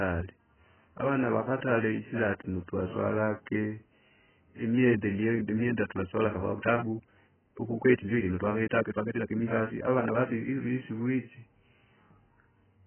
Avana vakatare isilatu nutwaswalake, imwenda imwenda imwenda twaswalaka kwautabu, ukuketi inzwiri nutwaketake twaketrera kimikasi, avana vasi visi visiku isi,